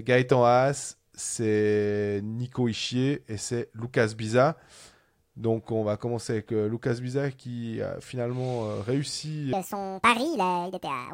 Gaëtan Haas, c'est Nico Ischier et c'est Lucas Biza. Donc on va commencer avec Lucas Biza qui a finalement réussi son pari. Il, était